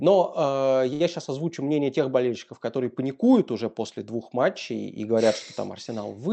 Но э, я сейчас озвучу мнение тех болельщиков, которые паникуют уже после двух матчей и говорят, что там Арсенал